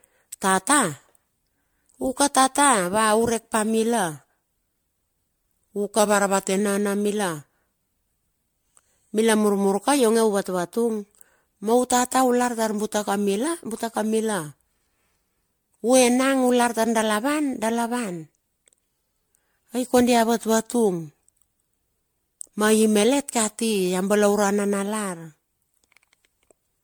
tata uka tata va urek pa mila u ka varavatenana mila. Milamur mur ka ionge avatvatung mautatawar tor bute ka mila bute ka mila. Uenang ular tar bule dala van dala van aikondi a jat vatung maimelet kat a balaure ananalar.